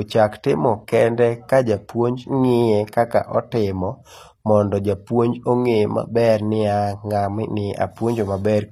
chak timo kende kajapuonj ng'iye ka otimo mondo japuonj ong'e maber ni ng'ani apuonjo maber